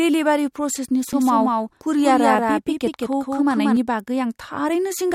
delivery प्रसेसनि समाव कुरियारआ बे पेकेटखौ खोमानायनि बागै आं थारैनो जिंगा